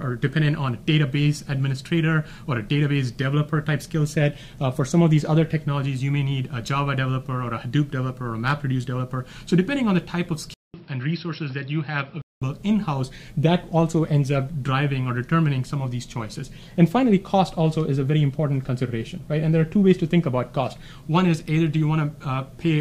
are, dependent on a database administrator or a database developer type skill set. Uh, for some of these other technologies, you may need a Java developer or a Hadoop developer or a MapReduce developer. So depending on the type of skill and resources that you have available in-house, that also ends up driving or determining some of these choices. And finally, cost also is a very important consideration, right? And there are two ways to think about cost. One is either do you want to uh, pay